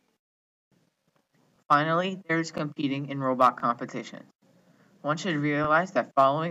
Finally, there's competing in robot competitions one should realize that following